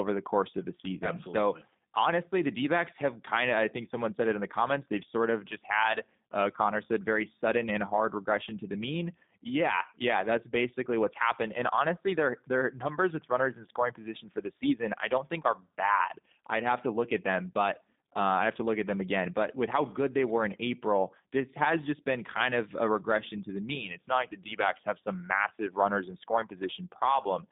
over the course of a season. Absolutely. So, honestly, the D backs have kind of, I think someone said it in the comments, they've sort of just had, uh, Connor said, very sudden and hard regression to the mean. Yeah, yeah, that's basically what's happened. And honestly, their their numbers with runners in scoring position for the season, I don't think are bad. I'd have to look at them, but uh, I have to look at them again. But with how good they were in April, this has just been kind of a regression to the mean. It's not like the D backs have some massive runners in scoring position problem.